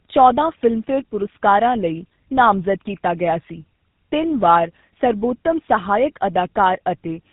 ਚੌਂਦਾ ਫ਼ਿਲਮਫੇਅਰ ਪੁਰਸਕਰਵਾਂ ਲਈ ਨਾਮਜ਼ਦ ਕੀਤਾ ਗਿਆ ਸੀ, ਤਿੰਨ ਵਾਰ ਸਰਬੋਤਮ ਸਹਾਇਕ ਅਦਾਕਾਰ ਅਤੇ